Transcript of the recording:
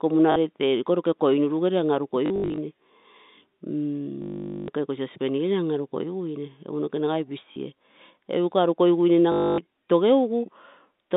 reregere toe iko noke koi numgere an arukogiguine. noke iko sauspan gere an amkogiguine, egu nokee nagai pisi gere, egu iko anikogiguine ragai togeugu